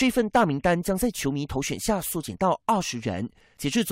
这份大名单将在球迷投选下缩减到二十人。截至昨